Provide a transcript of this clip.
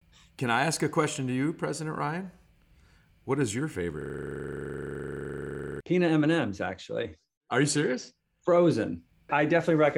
Can I ask a question to you, President Ryan? What is your favorite Peanut M&Ms, actually. Are you serious? Frozen. I definitely recommend